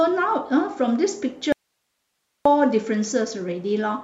now now from this picture four differences already lor